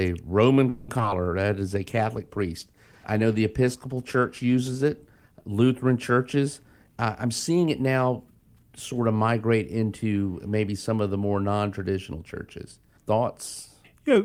a Roman collar, that is a Catholic priest. I know the Episcopal Church uses it, Lutheran churches. Uh, I'm seeing it now sort of migrate into maybe some of the more non traditional churches. Thoughts? Yeah,